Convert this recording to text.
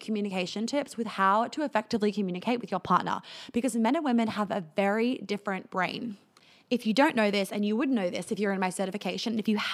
communication tips with how to effectively communicate with your partner because men and women have a very different brain if you don't know this, and you would know this if you're in my certification, if you